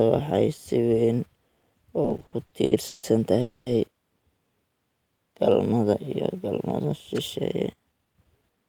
waxay si weyn ugu tiirsan tahay kaalmada iyo kaalmada shisheeye.